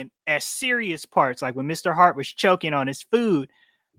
as serious parts, like when Mr. Hart was choking on his food,